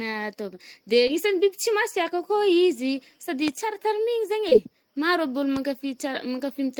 ataovany, de izy zagny isan'ny biby tsy mahasiaka koa izy, sady tsara tarimigny zagny eh, maro mankafy tsara mankafy